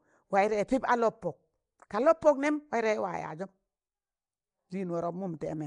waịtaịzẹ pịp a lob pọk, ka lob pọk nẹm waịtaịzẹ wa yaajom, lịịn wọrọpmụm tẹẹmẹ